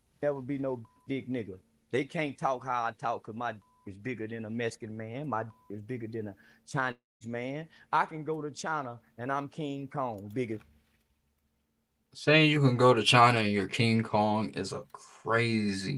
There would be no big nigga. They can't talk how I talk because my is bigger than a Mexican man. My is bigger than a Chinese man. I can go to China and I'm King Kong, bigger. Saying you can go to China and you're King Kong is a crazy